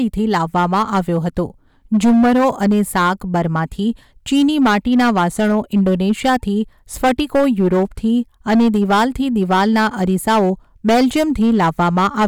લાવવામાં આવ્યો હતો, ઝુમ્મરો અને સાગ બર્માથી, ચીની માટીના વાસણો ઇન્ડોનેશિયાથી, સ્ફટિકો યુરોપથી અને દિવાલથી દિવાલના અરીસાઓ બેલ્જિયમથી લાવવામાં